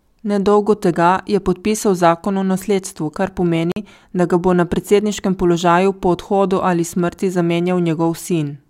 Nedolgo tega je podpisal zakon o nasledstvu, kar pomeni, da ga bo na predsedniškem položaju po odhodu ali smrti zamenjal njegov sin.